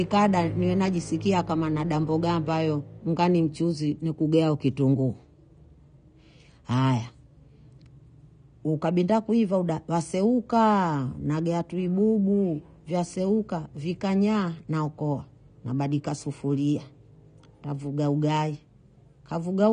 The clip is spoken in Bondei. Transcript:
nikada niwe najisikia kama nadambogamba ayo, engawa ni mchuzi nikugeiao kitunguu, haya ukabinda kuiva huda waseuka, nagea tui bubu, vyaseuka, vikanyaa, naokoa, nabadika sufuria, navuuga ugayi, kavuuga